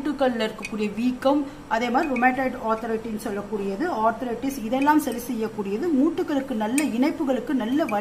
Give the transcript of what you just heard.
மூட்டுக்களில் இருக்கக்கூடிய வீக்கம் அதே மாதிரி ரொமேட்டாய்டு ஆர்த்தரைட்டின்னு சொல்லக்கூடியது ஆர்த்தரைட்டிஸ் இதெல்லாம் சரி செய்யக்கூடியது மூட்டுகளுக்கு நல்ல இணைப்புகளுக்கு நல்ல